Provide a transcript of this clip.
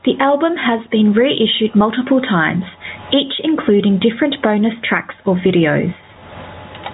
The album has been reiussed multiple times, each including different bonus tracks or videos.